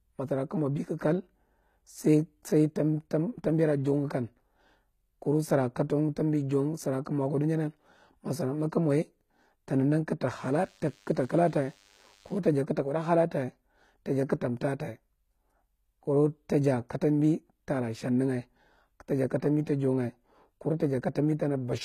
ma sara kig mwa bika kal sai- sai tambi tambi ra jan nat kan kuru sara ku sara kig mwa akwa dunya ndan, ma sara mna kig mwa ye ta mwndadan kig ta kala ta, kwata hatata kuma ta ja ka’gta hala ta taja kigta mta ta. Kunu ta jau ka tambi tara jamnga, kuma ta sa ka tambi ta